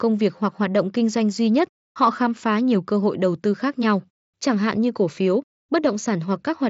công việc hoặc hoạt động kinh doanh duy nhất, họ khám phá nhiều cơ hội đầu tư khác nhau, chẳng hạn như cổ phiếu, bất động sản hoặc các hoạt